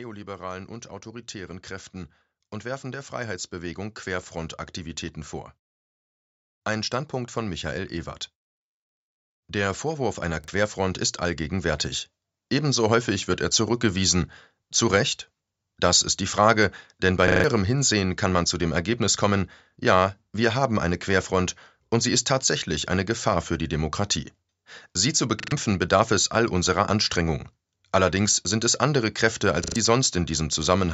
neoliberalen und autoritären Kräften und werfen der Freiheitsbewegung Querfrontaktivitäten vor. Ein Standpunkt von Michael Ewert. Der Vorwurf einer Querfront ist allgegenwärtig. Ebenso häufig wird er zurückgewiesen. Zu Recht? Das ist die Frage, denn bei näherem Hinsehen kann man zu dem Ergebnis kommen, ja, wir haben eine Querfront, und sie ist tatsächlich eine Gefahr für die Demokratie. Sie zu bekämpfen bedarf es all unserer Anstrengung. Allerdings sind es andere Kräfte als die sonst in diesem Zusammenhang